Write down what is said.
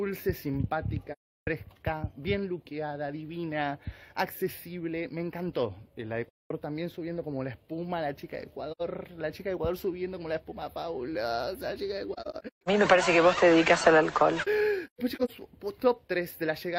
dulce, simpática, fresca, bien luqueada, divina, accesible. Me encantó. La de Ecuador también subiendo como la espuma, la chica de Ecuador, la chica de Ecuador subiendo como la espuma Paula, la chica de Ecuador. A mí me parece que vos te dedicas al alcohol. Después chicos, top 3 de las